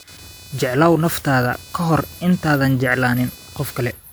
Jeclow naftaada ka hor inta aadan jeclayn qofka kale